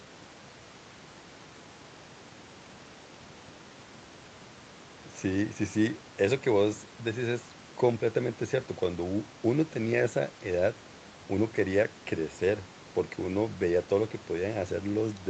Sí, sí, sí. Eso que vos decís es completamente cierto. Cuando u- uno tenía esa edad, uno quería crecer porque uno veía todo lo que podían hacer los